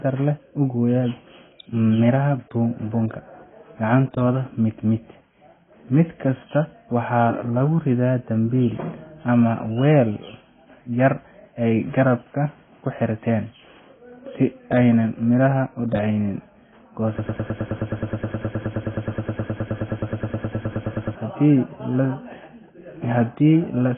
leh u gooya midhaha bunka gacantooda, mid mid. Mid kasta waxaa lagu ridaa dambiil ama weel yar oo ay garabka ku xirteen, si aanay midhaha u dhaacaynin . Goosashadu haddii la